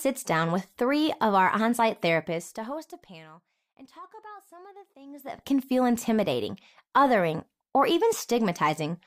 sits down with three of our on site therapists to host a panel and talk about some of the things that can feel intimidating, othering, or even stigmatizing